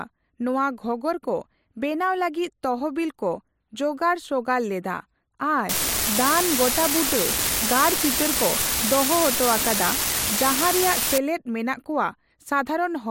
ᱱᱚᱣᱟ ᱜᱷᱚᱸᱜᱚᱨ ᱠᱚ ᱵᱮᱱᱟᱣ ᱞᱟᱹᱜᱤᱫ ᱛᱚᱦᱚᱵᱤᱞ ᱠᱚ ᱡᱚᱜᱟᱲᱼᱥᱚᱜᱟᱲ ᱞᱮᱫᱟ ᱟᱨ ᱫᱟᱱ ᱜᱚᱴᱟᱵᱩᱴᱟᱹ ᱜᱟᱨᱪᱤᱛᱟᱹᱨ ᱠᱚ ᱫᱚᱦᱚ ᱦᱚᱴᱚ ᱟᱠᱟᱫᱟ ᱡᱟᱦᱟᱨᱮᱭᱟᱜ ᱥᱮᱞᱮᱫ ᱢᱮᱱᱟᱜ ᱠᱚᱣᱟ ᱥᱟᱫᱷᱟᱨᱚᱱ